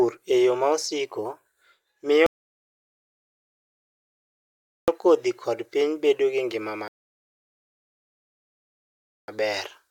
e yo ma siko, miyo kodhi kod piny bedo gi ngima maber.